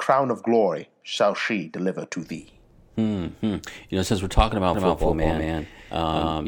crown of glory shall she deliver to thee. Mm-hmm. You know, since we're talking about football, man, um, you